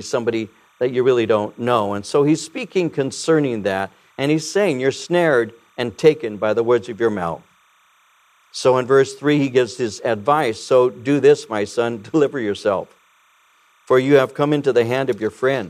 somebody that you really don't know. And so he's speaking concerning that, and he's saying, You're snared and taken by the words of your mouth. So in verse 3, he gives his advice So do this, my son, deliver yourself for you have come into the hand of your friend.